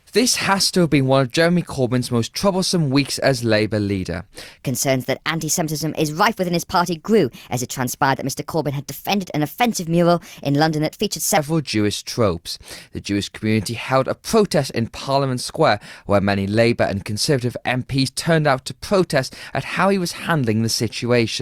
This has to have been one of Jeremy Corbyn's most troublesome weeks as Labour leader. Concerns that anti Semitism is rife within his party grew as it transpired that Mr Corbyn had defended an offensive mural in London that featured several Jewish tropes. The Jewish community held a protest in Parliament Square where many Labour and Conservative MPs turned out to protest at how he was handling the situation.